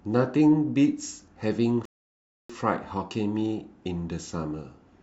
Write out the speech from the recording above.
Nothing Beats having Fried Hokkien Mee in The Summer